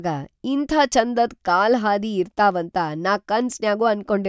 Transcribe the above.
ಇಂಥಾ ಛಂದದ್ ಕಾಲ್‌ಹಾದಿ ಇರತಾವಂತ ನಾ ಕನಸ್ನ್ಯಾಗೂ ಅನ್ಕೊಂಡಿರ್ಲಿಲ್ಲ.